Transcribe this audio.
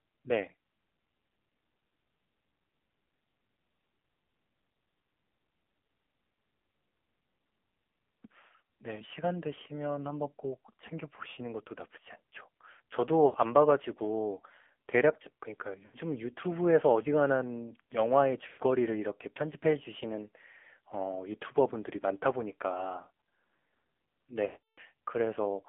네, 네, 시간 되시면 한번 꼭 챙겨 보시는 것도 나쁘지 않죠. 저도 안 봐가지고 대략 저- 그러니까 요즘 유튜브에서 어지간한 영화의 줄거리를 이렇게 편집해 주시는 어, 유튜버분들이 많다 보니까 네, 그래서